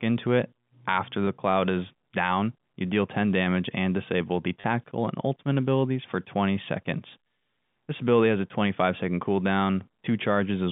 into it after the cloud is down, you deal 10 damage and disable the tactical and ultimate abilities for 20 seconds. This ability has a 25 second cooldown, two charges as